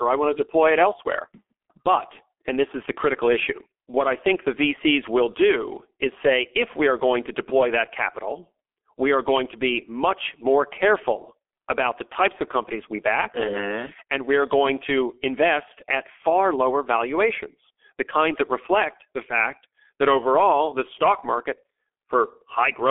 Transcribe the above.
or I want to deploy it elsewhere. But, and this is the critical issue, what I think the VCs will do is say if we are going to deploy that capital, we are going to be much more careful about the types of companies we back, mm-hmm. and we are going to invest at far lower valuations, the kind that reflect the fact that overall the stock market for high